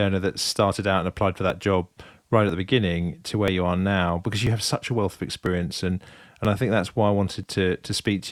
Turner that started out and applied for that job right at the beginning to where you are now because you have such a wealth of experience and and I think that's why I wanted to to speak to